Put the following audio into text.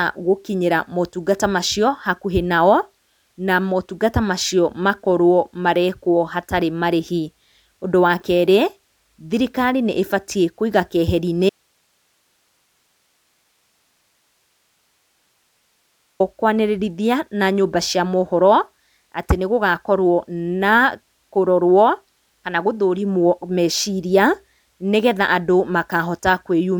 gũkinyĩra motũngata macio hakũhĩ nao na motũngata macio makorwo marekwo hatarĩ marĩhi. Ũndũ wa kerĩ, thirikari nĩ ĩbatiĩ kũiga keheri-inĩ kwanĩrĩrithia na nyũmba cia mohoro atĩ nĩ gũgakorwo na kũrorwo kana gũthũrimwo meciria, nĩ getha andũ makahota